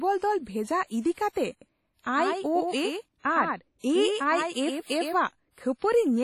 ᱫᱚᱞ ᱵᱷᱮᱡᱟ ᱤᱫᱤ ᱠᱟᱛᱮ ᱟᱭ ᱳ ᱮ ᱟᱨ ᱮ ᱟᱭ ᱮᱯᱷ ᱮᱯᱷ ᱼᱟᱜ ᱠᱷᱟᱹᱯᱟᱹᱨᱤ